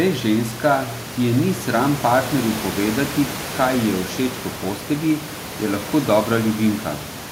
Le ženska, ki je ni sram partnerju povedati, kaj ji je všeč v postelji, je lahko dobra ljubimka.